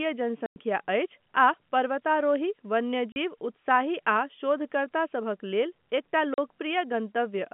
जनसंख्या अछि आ पर्वतारोही, वन्यजीव उत्साही आ शोधकर्ता सभक लेल एकटा लोकप्रिय गन्तव्य